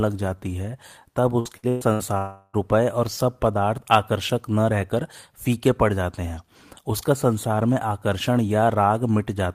लग जाती है तब उसके लिए संसार रुपए और सब पदार्थ आकर्षक न रहकर फीके पड़ जाते हैं उसका संसार में आकर्षण या राग मिट जाता